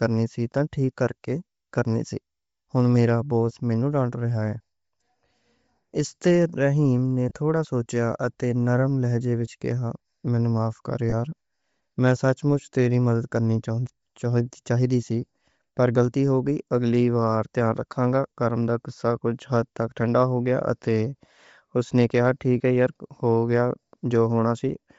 ہن میرا باس مینوں ڈانٹ رہا ہے۔ تے رحیم نے تھوڑا سوچ کے نرم لہجے وچ کہا، بشک ہاں، مینوں معاف کر یار، میں سچ مچ تیری مدد کرنی چاہیدی سی۔ پر غلطی ہو گئی، اگلی وار تیار رکھنگا۔ کرم دا غصہ کُجھ حد تک ٹھنڈا ہو گیا، اتے اس نے کہا، ٹھیک ہے یار، ہو گیا جو ہونا سی۔